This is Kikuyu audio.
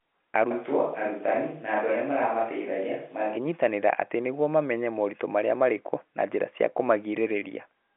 Arutwo, arutani na andũ arĩa maramateithagia mangĩnyitanĩra atĩa nĩguo mamenye moritũ marĩa marĩ kuo na njĩra cia kũmagirĩrĩria?